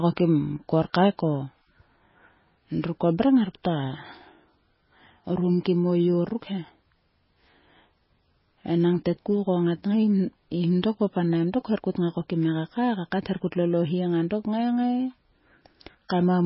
ko kim ko orkaek o. Endruk ko mrek ngar ktua rum kim o yor ruk he. Enang tetku ko ngat ngai im dok papanaem dok. Ko her kut ngai ko kim e kaka. E kaka ther kut lol o hi nga dok ngai. ngai. Tkaem a